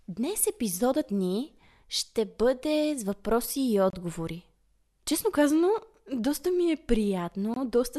Днес епизодът ни ще бъде с въпроси и отговори. Честно казано, доста ми е приятно, доста